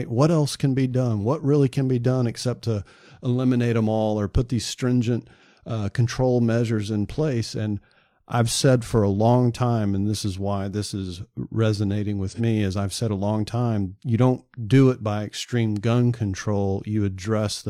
what else can be done what really can be done except to eliminate them all or put these stringent uh, control measures in place and i've said for a long time and this is why this is resonating with me as i've said a long time you don't do it by extreme gun control you address the